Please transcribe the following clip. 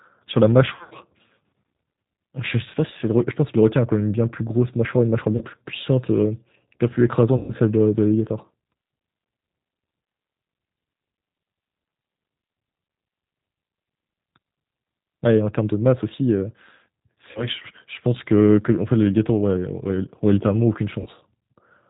sur la mâchoire, je sais pas si c'est le. re- Je pense que le requin a quand même une bien plus grosse mâchoire, une mâchoire bien plus puissante, euh, bien plus écrasante celle de, de l'alligator. Ouais, et en termes de masse aussi, euh, c'est que je, je pense que, que en fait, l'alligator, ouais, ouais, ouais, littéralement aucune chance.